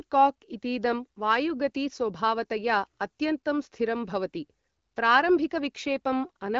coke इतीदं वायुगतिस्वभावतया अत्यन्तं स्थिरं भवति प्रारम्भिकविक्षेपम्